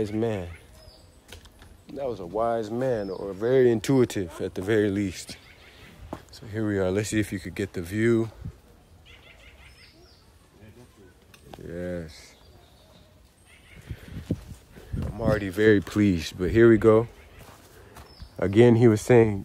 man. That was a wise man or very intuitive at the very least. So here we are. Let's see if you could get the view. Yes. I'm already very pleased, but here we go. Again, he was saying